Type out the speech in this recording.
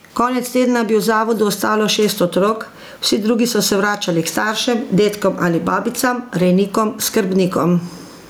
Konec tedna bi v zavodu ostalo šest otrok, vsi drugi so se vračali k staršem, dedkom ali babicam, rejnikom, skrbnikom.